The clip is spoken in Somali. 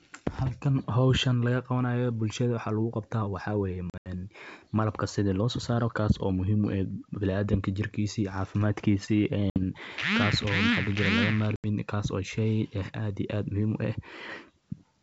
Beeralayda malabka waa xirfad muhiim ah oo ka mid ah dhaqancelinta dhaqanka Soomaaliyeed, taasoo ku salaysan daryeelka ilaalinta shinnida si ay u